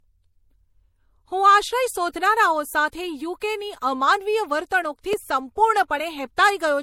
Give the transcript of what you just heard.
હું આશ્રય શોધનારાઓ સાથે યુ.કે.ની અમાનવીય વર્તણૂકથી સંપૂર્ણપણે હેબતાઈ ગયો